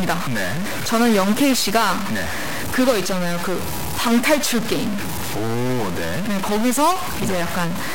네. 저는 영케이 씨가 네. 그거 있잖아요. 그 방탈출 게임. 오, 네. 네, 거기서 이제 네. 약간